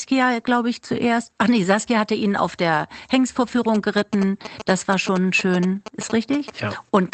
Saskia, glaube ich, zuerst. Ach nee, Saskia hatte ihn auf der Hengstvorführung geritten. Das war schon schön, ist richtig? Ja. Und